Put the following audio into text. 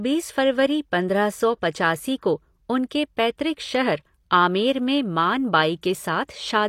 चौबीस फरवरी पंद्रह सौ पचासी को उनके पैतृक शहर आमेर में मान बाई के साथ शादी